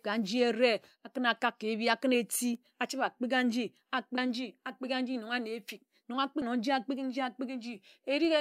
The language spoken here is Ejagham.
ka njere akún akák ke ebi akun eti achibe akpighi nji akpighi nji akpighi nji nnon ánor êfik nnon akpigha āno nji akpighi erik